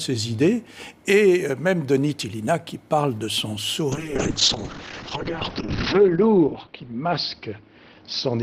ses idées, et euh, même Denis Tilina qui parle de son sourire et de son regard de velours qui masque son